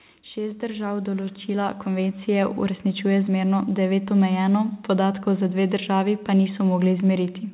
Šest držav določila konvencije uresničuje zmerno, devet omejeno, podatkov za dve državi pa niso mogli izmeriti.